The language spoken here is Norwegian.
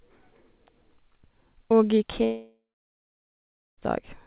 Og i laurdag.